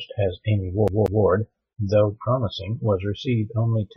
as Amy Ward, though promising, was received only